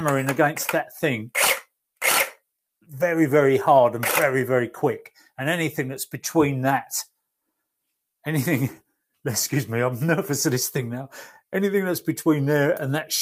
hammering against that thing very, very hard and very, very quick. And anything that's between that, anything, excuse me, I'm nervous of this thing now. Anything that's between there and that